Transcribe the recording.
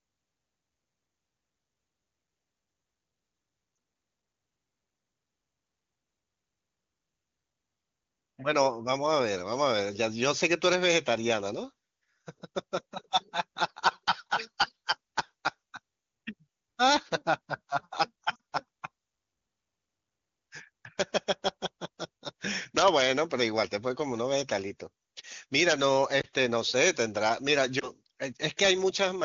Bueno, vamos a ver, vamos a ver. Ya, yo sé que tú eres vegetariana, ¿no? No, bueno, pero igual te puedes como unos vegetalitos. Mira, no, este, no sé, tendrá. Mira, yo, eh, es que hay muchas